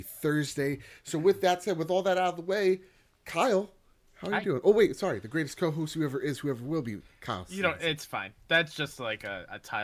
Thursday. So, with that said, with all that out of the way, Kyle, how are you I, doing? Oh wait, sorry. The greatest co-host, whoever is, whoever will be, Kyle. You don't. It's fine. That's just like a, a title